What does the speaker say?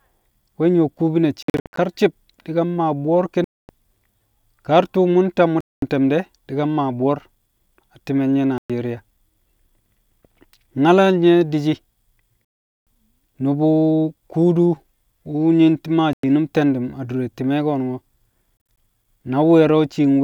we̱ nyu̱wo̱ kubine shi̱i̱r karci̱b di̱ ka mmaa bu̱wo̱r ki̱ni̱ng, kar tu̱u̱ mu̱ nte̱m, mu̱ te̱m de̱ mmaa bu̱wo̱r a ti̱me̱l nye̱ Najeriya. Nyalal nye̱ di̱shi̱, nu̱bu̱ kuudu wu̱ nyi̱ mmaa shiinum te̱ndu̱um adure ti̱me̱ ko̱nu̱ngo̱, na we̱e̱re̱ o̱ shii